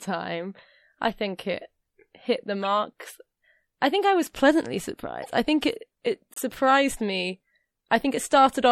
time. I think it hit the marks. I think I was pleasantly surprised. I think it, it surprised me. I think it started